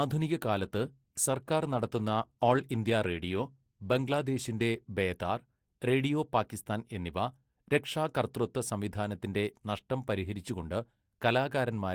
ആധുനികകാലത്ത്, സർക്കാർ നടത്തുന്ന all India radio, ബംഗ്ലാദേശിൻ്റെ ബേതാർ, റേഡിയോ പാക്കിസ്ഥാൻ എന്നിവ, രക്ഷാകർതൃത്വ സംവിധാനത്തിൻ്റെ നഷ്ടം പരിഹരിച്ചുകൊണ്ട്, കലാകാരന്മാരെ